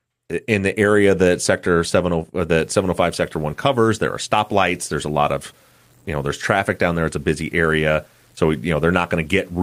In the area that sector 70 uh, that 705 sector 1 covers, there are stoplights, there's a lot of you know, there's traffic down there, it's a busy area. So you know, they're not going to get real